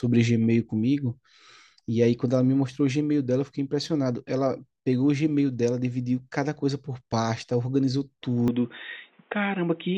sobre Gmail comigo, e aí quando ela me mostrou o Gmail dela, eu fiquei impressionado. Ela pegou o Gmail dela, dividiu cada coisa por pasta, organizou tudo. Caramba, que,